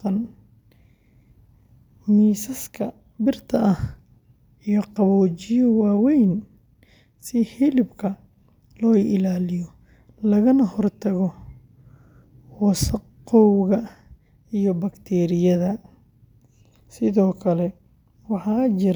miisaska birta ah, iyo qaboojiye waaweyn, si hilibka loo ilaaliyo lagana hortago wasakhowga iyo bakteeriyada, sidoo kale, waxaa jira